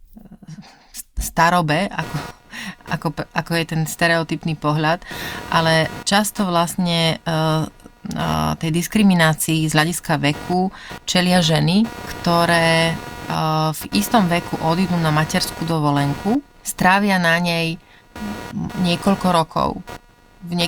starobe, ako, ako, ako je ten stereotypný pohľad, ale často vlastne eh, tej diskriminácii z hľadiska veku čelia ženy, ktoré v istom veku odídu na materskú dovolenku, strávia na nej niekoľko rokov. V